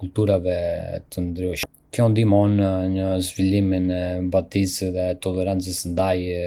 kulturave të ndryshme. Kjo ndihmon në zhvillimin e empatisë dhe tolerancës ndaj